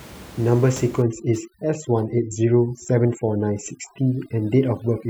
number sequence is S one eight zero seven four nine six T and date of birth